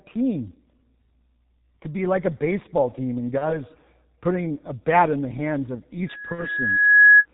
team. It could be like a baseball team, and God is putting a bat in the hands of each person